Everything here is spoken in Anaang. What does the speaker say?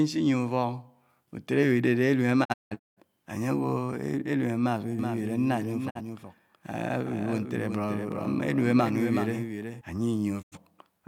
isinièhè ufòk ó, utèdè ábididé èdim ámádèb ànyè ábò, édim ámá bièbièrè nà niè ufòk, ábibó ntédé but èdim ámányung ibiéré ányi iniéhé ufòk